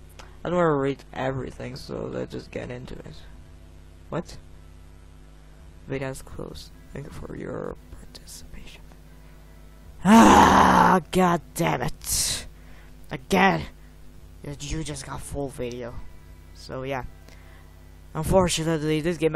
I don't want to read everything, so let's just get into it. What? Beta is closed. Thank you for your participation. Ah, god damn it. Again, you just got full video. So yeah. Unfortunately, this game